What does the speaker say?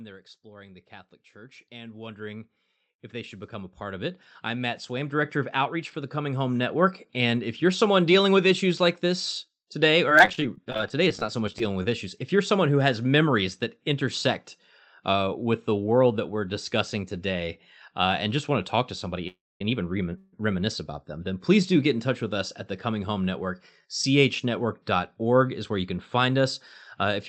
they're exploring the Catholic Church and wondering if they should become a part of it. I'm Matt Swaim, Director of Outreach for the Coming Home Network, and if you're someone dealing with issues like this today, or actually uh, today it's not so much dealing with issues, if you're someone who has memories that intersect uh, with the world that we're discussing today uh, and just want to talk to somebody and even rem- reminisce about them, then please do get in touch with us at the Coming Home Network. chnetwork.org is where you can find us. Uh, if